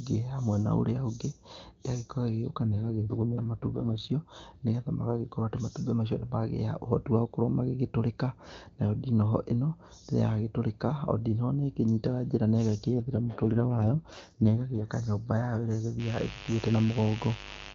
ĩngĩ ya mwena ũria ũngĩ yagĩkorwo ĩgĩuka na ĩgagĩthugumĩra matumbĩ macio, nĩgetha magagĩkorwo atĩ matumbĩ macio nĩ magĩa ũhoti wa gũkorwo magĩgĩtũrĩka. Nayo ndinoho ĩno, rĩrĩa yagĩtũrĩka, o ndinoho nĩ ĩkĩnyitaga njĩra na ĩgakĩĩethera mũtũrĩre wayo, na ĩgagĩaka nyũmba yayo ĩrĩa ĩgĩthiaga ĩkuĩte na mũgongo.